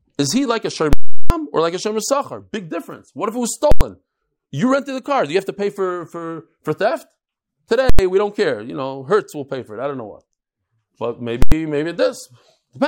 Is he like a shomer chinam or like a shomer sachar? Big difference. What if it was stolen? You rented the car. Do you have to pay for for for theft? Today, we don't care. You know, Hertz will pay for it. I don't know what. But maybe, maybe it does.